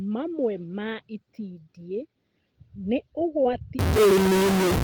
Mamwe ma itindiĩ nĩ ũgwati ũrĩmi-inĩ